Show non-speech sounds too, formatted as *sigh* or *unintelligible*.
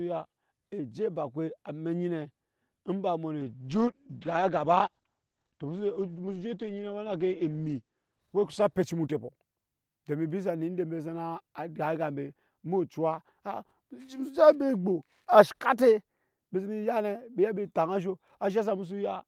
ya eje ebakpe amek nyi nɛ ni baa mu ne ejut egyai aga ba to emu so ko je etep nyinɛ ina gani emi wee kusa pɛci mu otɛpɔ domin bisa ne inde emb sa na gyai aga embe emu ciya *unintelligible* ozap be egbo a shat te embise ne ya nɛ embi ya na mbi taya ansho a shi ya sa mu ku ya